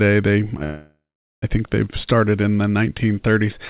today, they I think they've started in the 1930s.